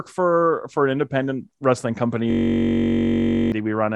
for for an independent wrestling company city we run in